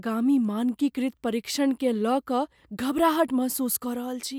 आगामी मानकीकृत परीक्षणकेँ लय कऽ घबराहट महसूस कऽ रहल छी।